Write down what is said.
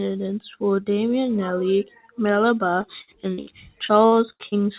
candidates were Dame Nellie Melba and Charles Kingsford